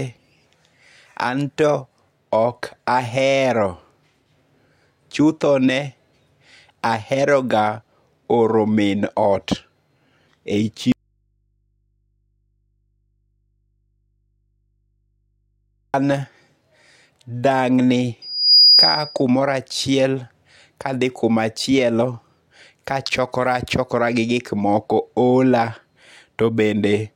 anto ok ahero chuthone aheroga oro min ot e yi chiro an dang'ni kaya kumoro achiel kathi kumachielo kachokora chokora gi gik moko hola to bende